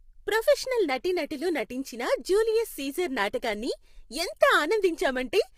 professional నటీనటులు నటించిన Julius Caesar నాటకాన్ని ఎంత అనందించామంటే